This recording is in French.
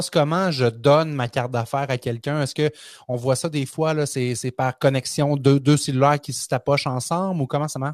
comment? Je donne ma carte d'affaires à quelqu'un. Est-ce qu'on voit ça des fois, c'est par connexion de deux cellulaires qui se tapochent ensemble ou comment ça marche?